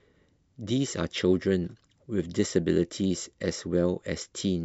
these are children with disabilities as well as teens